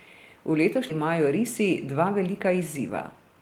V letošnji imajo risi dva velika izziva.